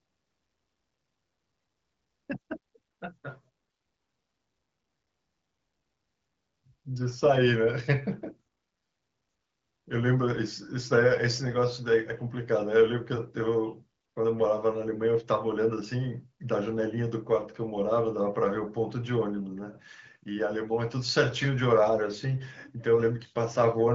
De sair, né? Eu lembro, isso, isso daí, é- esse negócio daí é complicado, né? Eu lembro que eu, eu- quando eu morava na Alemanha, eu estava olhando assim, da janelinha do quarto que eu morava, dava para ver o ponto de ônibus, né? E alemão é tudo certinho de horário, assim. Então eu lembro que passava o ônibus